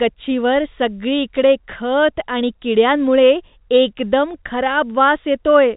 गच्चीवर सगळीकडे खत आणि किड्यांमुळे एकदम खराब वास येतोय.